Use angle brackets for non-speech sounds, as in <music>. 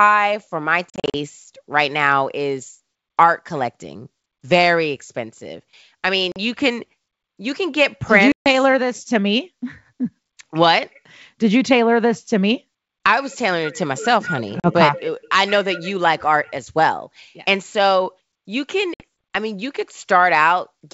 high for my taste right now is art collecting. Very expensive. I mean, you can you can get prints. Did you tailor this to me? <laughs> what? Did you tailor this to me? I was tailoring it to myself, honey. Okay. But I know that you like art as well. Yes. And so you can I mean, you could start out